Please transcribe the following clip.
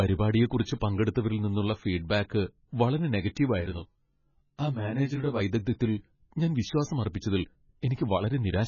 പരിപാടിയെക്കുറിച്ച് പങ്കെടുത്തവരിൽ നിന്നുള്ള ഫീഡ്ബാക്ക് വളരെ നെഗറ്റീവ് ആയിരുന്നു , ആ മാനേജരുടെ വൈദഗ്ധ്യത്തിൽ ഞാൻ വിശ്വാസം അർപ്പിച്ചതിൽ എനിക്ക് വളരെ നിരാശ